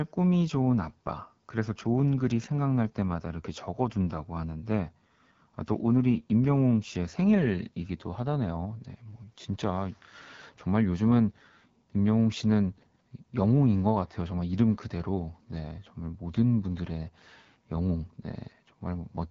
꿈이 좋은 아빠. 그래서 좋은 글이 생각날 때마다 이렇게 적어둔다고 하는데 아, 또 오늘이 임영웅 씨의 생일이기도 하다네요. 네, 뭐 진짜 정말 요즘은 임영웅 씨는 영웅인 것 같아요. 정말 이름 그대로 네 정말 모든 분들의 영웅 네 정말